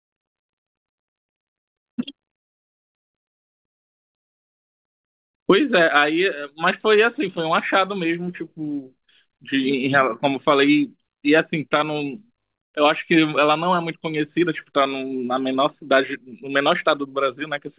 Pois é, aí, mas foi assim, foi um achado mesmo, tipo, de, em rela- como eu falei, e assim, tá num, eu acho que ela não é muito conhecida, tipo, tá num, na menor cidade, no menor estado do Brasil, né, que é